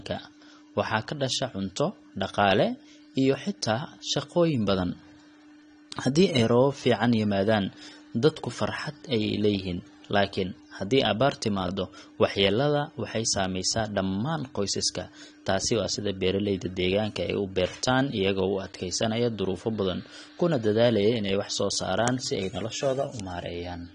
Waxaa ka dhasha cunto, dhaqaale, iyo xitaa shaqooyin badan. Haddii ay roobab fiican yimaadaan, dadku farxad ayay leeyihiin. Laakiin haddii abaar timaado, waxyeellada waxay saameysaa dhammaan qoysaska. Taasi waa sida beeraleyda deegaanka ay u beertaan, iyagoo u adkeysanaya duruufo badan, kuna dadaalaya inay wax soo saaraan si ay noloshooda u maareeyaan.